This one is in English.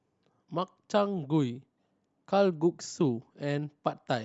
Makchang Gui Kalguksu and Pad Thai